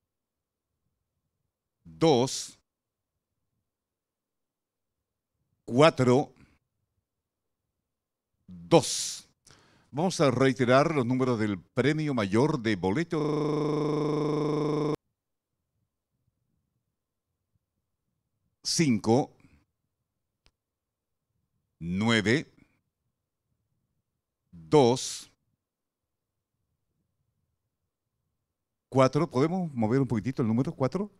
2, 4, 2. Vamos a reiterar los números del premio mayor de boleto 5, 9, 2, 4. ¿Podemos mover un poquitito el número 4?